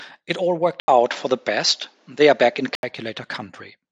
it all worked out for the best, they're back in calculator country.